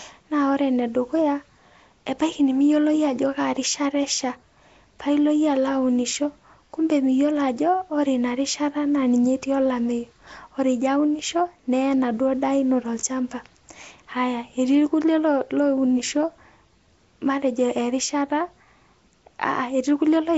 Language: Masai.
naa ore enedukuya, ebaiki nemiyiolo iyie ajo kaa rishata esha pailo iyie aunisho kumbe miyiolo ajo ore ina rishata naa ninye etii olameyu. Ore ijo aunisho, neye enaduo daa ino tolchamba. Aya, etii irkulie loounisho matejo erishata, aa etii irkulie